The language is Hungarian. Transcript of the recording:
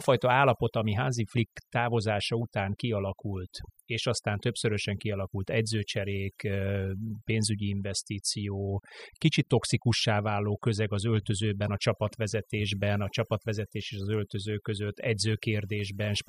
fajta állapot, ami házi flick távozása után kialakult, és aztán többszörösen kialakult edzőcserék, pénzügyi investíció, kicsit toxikussá váló közeg az öltözőben, a csapatvezetésben, a csapatvezetés és az öltöző között, edzőkérdésben,